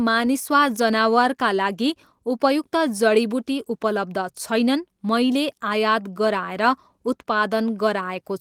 मानिस वा जनावरका लागि उपयुक्त जडीबुटी उपलब्ध छैनन्, मैले आयात गराएर उत्पादन गराएको